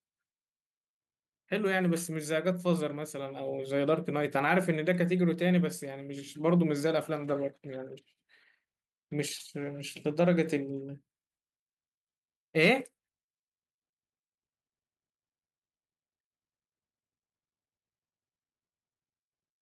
حلو يعني بس مش زي جاد فازر مثلا او زي دارك نايت انا عارف ان ده كاتيجوري تاني بس يعني مش برضه مش زي الافلام ده برضه يعني مش مش لدرجة ال ايه